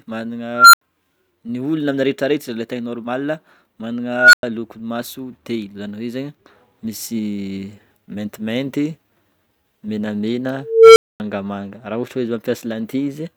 magnana, ny olona am' retraretra izy le tegna normale a managna loko maso telo zany hoe zegny: misy maintimainty, menamena mangamanga raha ôhatra hoe izy mampiasa lentille izy